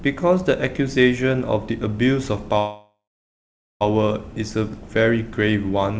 because the accusation of the abuse of power is A very grave one